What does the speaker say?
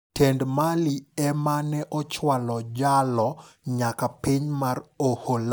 Tend Mali e mane ochwalo jalo nyaka piny mar